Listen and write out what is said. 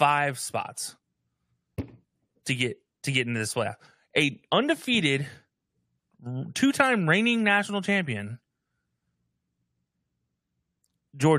five spots to get to get into this playoff a undefeated two-time reigning national champion Georgia